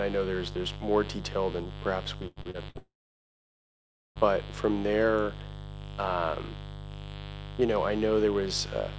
I know there's there's more detail than perhaps we we have time but from there, um, you know, I know there was uh,